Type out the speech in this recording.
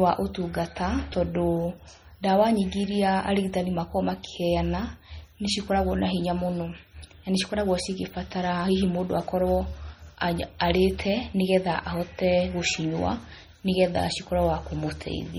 wa ũtungata tondũ ndawa nyingĩ iria arigitani makoragwo makĩheana nĩ cikoragwo na hinya mũno na nĩ cikoragwo cigĩbataraga hihi mũndũ akorwo arĩte nĩgetha ahote gũcinyua nĩgetha cikorwo wa kũmũteithia.